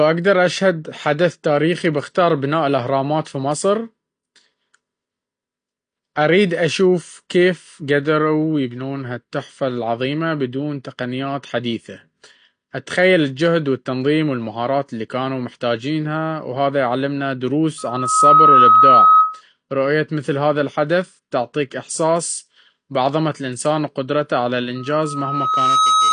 أقدر أشهد حدث تاريخي، باختار بناء الأهرامات في مصر. أريد أشوف كيف قدروا يبنون هالتحفة العظيمة بدون تقنيات حديثة. أتخيل الجهد والتنظيم والمهارة اللي كانوا محتاجينها، وهذا يعلمنا دروس عن الصبر والإبداع. رؤية مثل هذا الحدث تعطيك إحساس بعظمة الإنسان وقدرته على الإنجاز مهما كانت